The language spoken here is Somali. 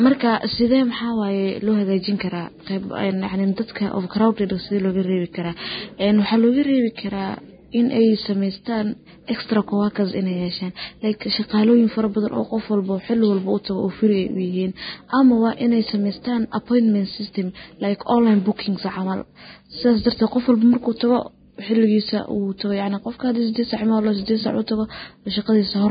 marka maxawaye loo hagajin karaa, yacni dadka overcrowded sidee loga reebi karaa, en waxaa loga reebi karaa inay sameeystan extra co-workers inay yeshtan, shaqaaloyin fara badan oo qof walbo xili walbo u tago ay free u yihiin ama waa inay sameeystan appointment system, like online bookings camal sida darted qofka marku tago xiligiisa, qofka hadii sided saac imaw hadii ladhoho uu sided saac u tago oo shaqadis hor